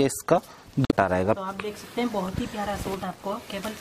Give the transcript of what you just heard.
इसका दुपट्टा रहेगा तो आप देख सकते हैं बहुत ही प्यारा सूट आपको केवल